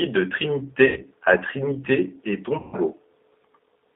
de Trinité à Trinité-et-Tobago.